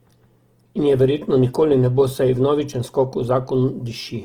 In je verjetno nikoli ne bo, saj ji vnovičen skok v zakon diši.